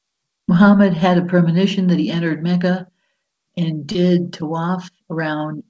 Muhammad had a premonition that he entered Mecca and did tawaf around